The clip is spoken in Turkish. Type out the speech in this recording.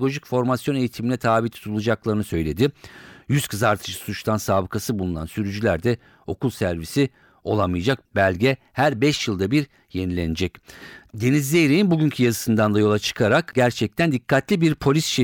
formasyon eğitimine tabi tutulacaklarını söyledi. Yüz kızartıcı suçtan sabıkası bulunan sürücüler de okul servisi olamayacak. Belge her 5 yılda bir yenilenecek. Deniz Zeyrek'in bugünkü yazısından da yola çıkarak gerçekten dikkatli bir polis şefi